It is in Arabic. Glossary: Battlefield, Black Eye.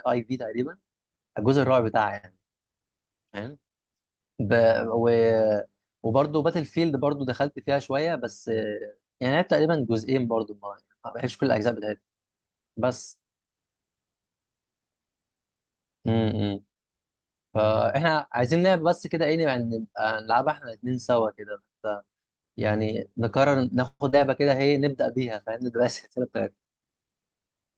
اي في تقريبا الجزء الرابع بتاعها يعني فاهم ب... و... وبرضه باتل فيلد برضه دخلت فيها شويه بس آه، يعني لعبت تقريبا جزئين برضه ما ما بحبش كل الاجزاء بتاعتها بس امم فاحنا عايزين لعبه بس كده ايه يعني نبقى نلعبها احنا الاثنين سوا كده ف- يعني نقرر ناخد لعبه كده هي نبدا بيها فاهم نبقى السلسله بتاعتنا